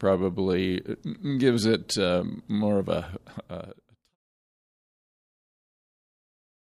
probably gives it uh, more of a, a, a, tough kind of a view or mm-hmm. a tough kind of a